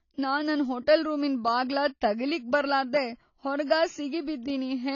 ನಾ ನನ್‌ ಹೋಟಲ್‌ ರೂಮಿನ್‌ ಬಾಗ್ಲಾ ತಗೀಲಿಕ್‌ ಬರ್ಲಾರ್ದೇ ಹೊರಗ ಸಿಗಿಬಿದ್ದೀನಿ